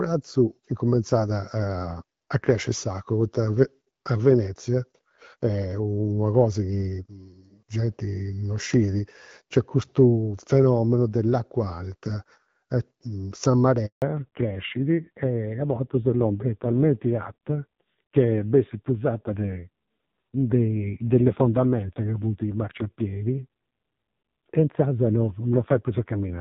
bratzu, incumenzat a cresci s'acua, poita a Venezia una cosa chi genti non scidi, nc'est custu fenomeno de s'acua alta. Sa marea crescit a bortas est talmenti che bessit prus arta de delle fondamenta chi funt i marciapiedi e inzaras non fait prus a camminai.